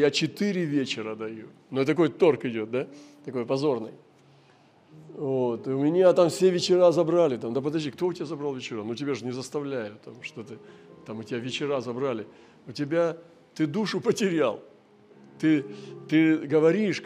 я четыре вечера даю. Ну, такой торг идет, да? Такой позорный. Вот, и у меня там все вечера забрали. Там, да подожди, кто у тебя забрал вечера? Ну тебя же не заставляют, там, что ты, там у тебя вечера забрали. У тебя, ты душу потерял. Ты, ты говоришь,